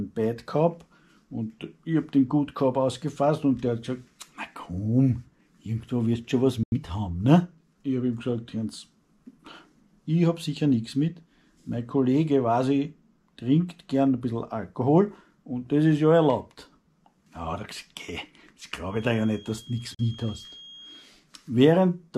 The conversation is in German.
ein Bad Cop und ich habe den Gutkorb ausgefasst und der hat gesagt, na komm, irgendwo wirst du schon was mithaben, ne? Ich habe ihm gesagt, Hans, ich habe sicher nichts mit. Mein Kollege quasi trinkt gern ein bisschen Alkohol und das ist ja erlaubt. Na, hat er gesagt, okay, das glaube ich dir ja nicht, dass du nichts mit hast. Während der